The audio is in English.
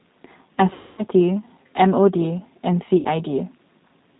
S T M O D and C I D